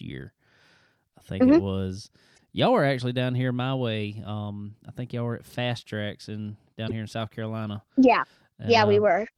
year. I think mm-hmm. it was. Y'all were actually down here my way. Um, I think y'all were at Fast Tracks and down here in South Carolina. Yeah. And, yeah, we uh, were.